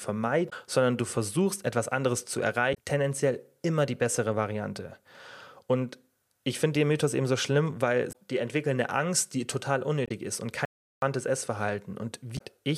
vermeiden, sondern du versuchst etwas anderes zu erreichen tendenziell immer die bessere Variante. Und ich finde den Mythos eben so schlimm, weil die entwickelnde Angst, die total unnötig ist und kein entspanntes Essverhalten. Und wie ich